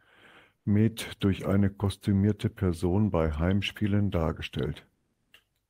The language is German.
Met durch eine kostümierte Person bei Heimspielen dargestellt.